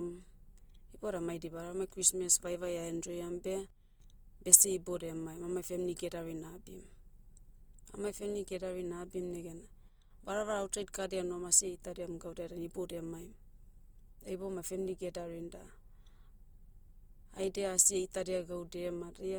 ibouda mai dibada amai christmas vaevae ah enjoy'am beh, bese ibodie emaim amai family gathering abim. Amai family gathering abim negena, varavara outside kadia enohom asi aitadiam gaudia dan iboudia emaim. Da ibomai family gathering da, haidia asi eitadia gaudia madi